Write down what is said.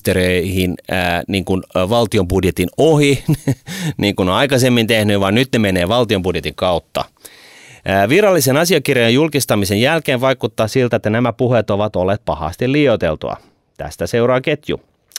ministeriöihin niin kuin valtion budjetin ohi, niin kuin on aikaisemmin tehnyt, vaan nyt ne menee valtion budjetin kautta. Virallisen asiakirjan julkistamisen jälkeen vaikuttaa siltä, että nämä puheet ovat olleet pahasti liioiteltua. Tästä seuraa ketju.